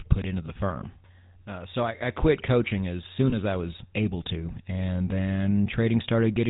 put into the firm. Uh, so I, I, quit coaching as soon as I was able to, and then trading started getting